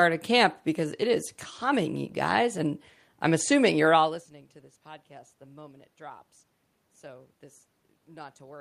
of camp because it is coming, you guys. And I'm assuming you're all listening to this podcast the moment it drops. So this, not to worry